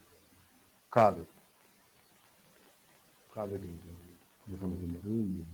nyundo ukave, ukave kindo thaii kindo thomthumari uingie